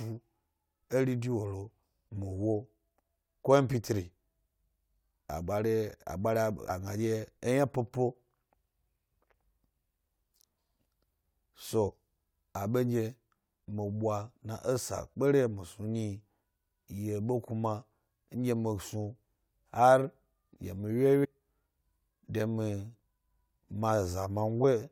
e radio lo. mi wo ko mp3 agbari a gna ɗye eyna popo. So, aɓenɗye mi ɓwa dna e esa pkere’o mi snu nyi, yi ebe kuma nɗye mi snu hari gi mi wye de ma zamangoyi,